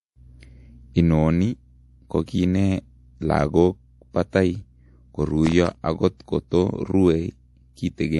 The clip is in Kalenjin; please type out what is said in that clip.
Inoni kokiine lagok batai koruyo akot koto rue kiten